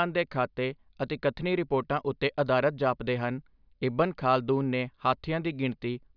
ਦੇ ਖਾਤੇ ਅਤਿਕਥਨੀ ਰਿਪੋਰਟਾਂ ਉੱਤੇ ਅਧਾਰਤ ਜਾਪਦੇ ਹਨ ਇਬਨ ਖਾਲਦੂਨ ਨੇ ਹਾਥੀਆਂ ਦੀ ਗਿਣਤੀ